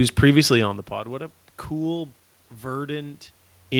used previously on the pod. What a cool, verdant,